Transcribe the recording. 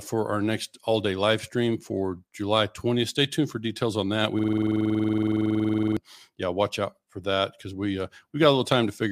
for our next all day live stream for July 20th. Stay tuned for details on that. We yeah, watch out for that because we uh, we got a little time to figure